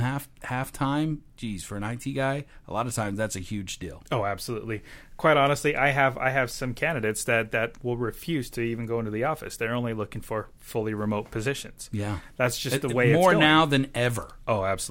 half half time, geez, for an IT guy, a lot of times that's a huge deal. Oh, absolutely. Quite honestly, I have I have some candidates that that will refuse to even go into the office. They're only looking for fully remote positions. Yeah, that's just the way. More now than ever. Oh,